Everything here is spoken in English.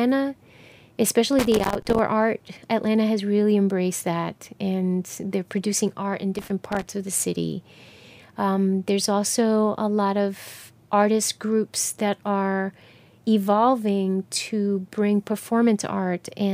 Atlanta, especially the outdoor art. Atlanta has really embraced that, and they're producing art in different parts of the city. Um, there's also a lot of artist groups that are evolving to bring performance art and